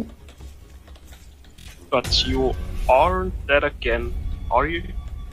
But you aren't that again, are you?